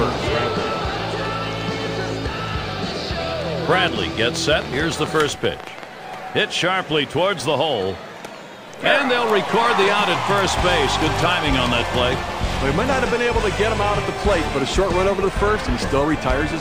first. Bradley gets set. Here's the first pitch. Hit sharply towards the hole. And they'll record the out at first base. Good timing on that play. They might not have been able to get him out at the plate, but a short run over to first, and he still retires his